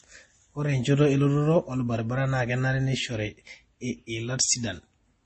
ore enchoto elototo olbaribari naa kenare neasishore iilat sidan